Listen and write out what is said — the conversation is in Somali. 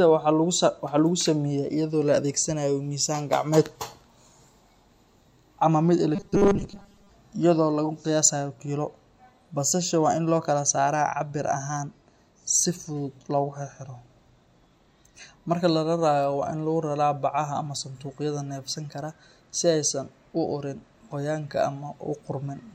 waxaa lagu sameeyaa iyadoo la adeegsanayo miisaan gacmeed ama mid elektaroonig ah iyadoo lagu qiyaasayo kilo. Basasha waa in loo kala saaraa cabbir ahaan si si fudud loogu xirxiro. Marka la rarayo, waa in lagu raraa bacaha ama sanduuqyada neefsan kara si aysan u ururin qoyaanka ama u qudhmin.